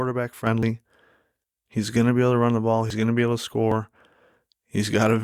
quarterback friendly. He's going to be able to run the ball, he's going to be able to score. He's got a